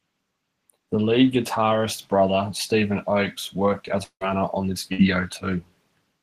The lead guitarist's brother, Stephen Oakes, worked as runner on this video too.